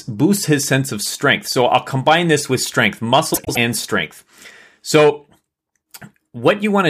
boosts his sense of strength. So I'll combine this with strength, muscles and strength. So what you want to